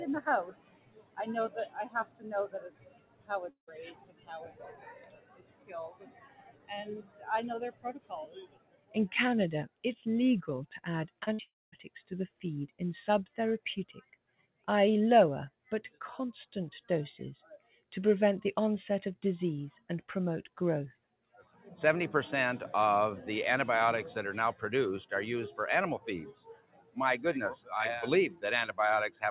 in the house, I know that I have to know that it's how it's raised and how it's it's killed, and, I know their protocols. In Canada, it's legal to add antibiotics to the feed in subtherapeutic, i.e., lower but constant doses, to prevent the onset of disease and promote growth. 70% of the antibiotics that are now produced are used for animal feeds my goodness, I believe that antibiotics have a